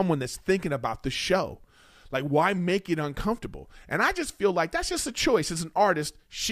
that's thinking about the show. Like, why make it uncomfortable? And I just feel like that's just a choice. As an artist, she